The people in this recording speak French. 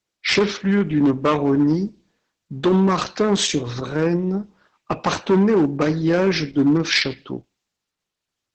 Chef-lieu d'une baronnie, Dommartin-sur-Vraine appartenait au bailliage de Neufchâteau.